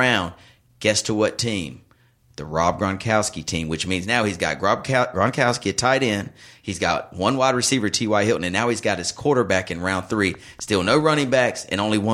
round. Guess to what team? The Rob Gronkowski team, which means now he's got Rob Gronkowski at tight end. He's got one wide receiver, T.Y. Hilton, and now he's got his quarterback in round three. Still no running backs and only one